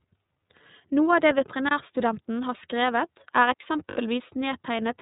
Noe av det veterinærstudenten har skrevet, er eksempelvis nedtegnet